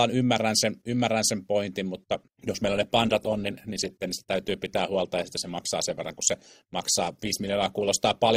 ymmärrän sen, ymmärrän sen pointin, mutta jos meillä ne pandat on, niin, niin sitten sitä täytyy pitää huolta ja sitten se maksaa sen verran, kun se maksaa 5 miljoonaa kuulostaa paljolta,